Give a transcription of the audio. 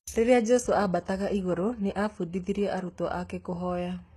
Rĩrĩa Jesu ambataga igũrũ nĩ ambudithirie arutwo ake kũhoya